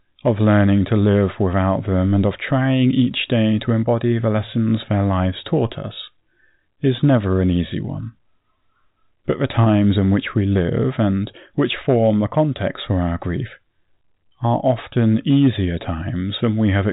of learning to live without them, and of trying each day to embody the lessons their lives taught us, is never an easy one. But the times in which we live, and which form the context for our grief, are often easier times than we have